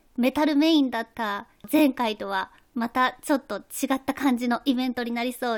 メタルメインだった前回とはまたちょっと違った感じのイベントになりそう